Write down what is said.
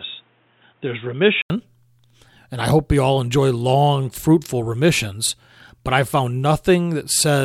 There's remission, and I hope you all enjoy long, fruitful remissions. But I found nothing that says